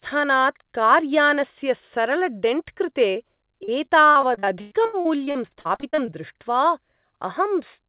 कार्यानस्य सरलडेण्ट्कृते एतावदधिकं मूल्यं स्थापितं दृष्ट्वा अहं